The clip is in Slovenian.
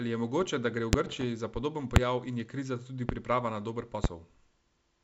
Ali je mogoče, da gre v Grčiji za podoben pojav in je kriza tudi priprava na dober posel?